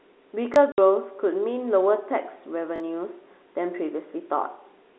weaker growth could mean lower tax revenues than previously thought